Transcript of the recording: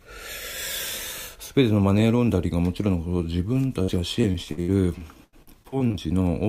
ーてのマネーロンダリングもちろんのこと自分たちが支援しているポンジの